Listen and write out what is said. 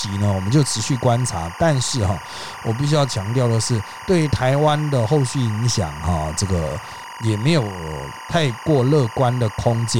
击呢？我们就持续观察。但是哈，我必须要强调的是，对于台湾的后续影响哈，这个也没有太过乐观的空间，